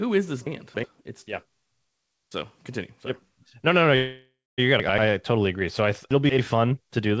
who is this band? It's yeah. So continue. Yep. No, no, no. You're good. I, I totally agree. So I th- it'll be fun to do